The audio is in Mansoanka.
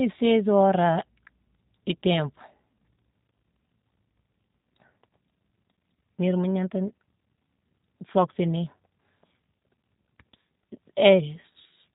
sééze wora dii timpu niirma gnanghta n-foocksini